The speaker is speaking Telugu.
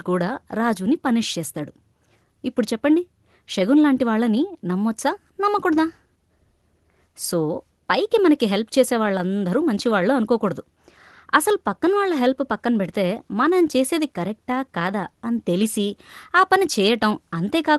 కూడా రాజుని పనిష్ చేస్తాడు ఇప్పుడు చెప్పండి షగున్ లాంటి వాళ్ళని నమ్మొచ్చా నమ్మకూడదా సో పైకి మనకి హెల్ప్ చేసేవాళ్ళందరూ మంచివాళ్ళు అనుకోకూడదు అసలు పక్కన వాళ్ళ హెల్ప్ పక్కన పెడితే మనం చేసేది కరెక్టా కాదా అని తెలిసి ఆ పని చేయటం అంతేకాకుండా